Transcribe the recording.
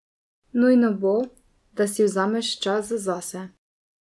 Nujno bo, da si vzameš čas zase.